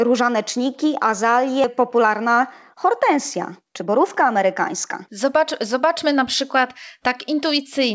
różaneczniki, azalie popularna hortensja czy borówka amerykańska. Zobacz, zobaczmy na przykład tak intuicyjnie,